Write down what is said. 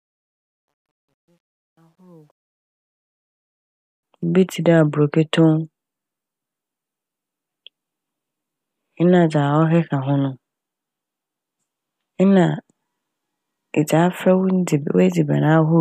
ebɛpɛ atosodze ahorow bi tse dɛ aborɔbeton - na dza ɔkeka ho. Nna edze afora wo ndzi- w'edziban ahorow